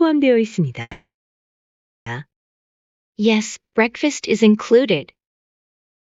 포함되어 있습니다. Yes, breakfast is included.